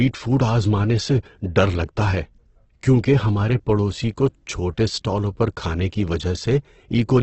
food آزمانے سے ڈر لگتا ہے کیونکہ ہمارے پڑوسی کو چھوٹے اسٹالوں پر کھانے کی وجہ سے ایکولی